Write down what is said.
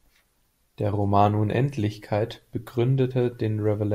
Der Roman "Unendlichkeit" begründete den